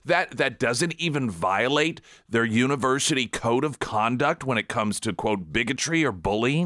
that, that doesn't even violate their university code of conduct when it comes to, quote, bigotry or bullying